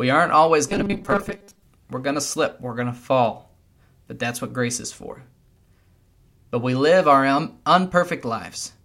We aren't always going to be perfect, we're going to slip. We're going to fall. But that's what grace is for. But we live our un- unperfect lives